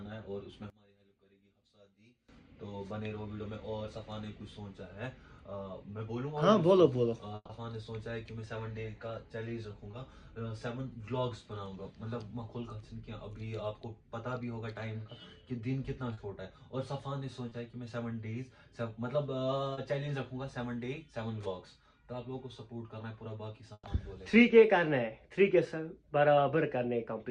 है और उसमें हमारी हेल्प करेगी हफ्सा दी तो बने रहो वीडियो में और सफान ने कुछ सोचा है मैं बोलूंगा हाँ बोलो बोलो सफ़ा ने सोचा है कि मैं सेवन डे का चैलेंज रखूंगा सेवन व्लॉग्स बनाऊंगा मतलब खुल का कि अभी आपको पता भी होगा टाइम का कि दिन कितना छोटा है और सफ़ा ने सोचा है कि मैं सेवन डेज मतलब चैलेंज रखूंगा सेवन डे सेवन व्लॉग्स तो आप लोगों को सपोर्ट करना है पूरा बाकी सफान बोले थ्री के करना है थ्री के सर बराबर करने कंप्लीट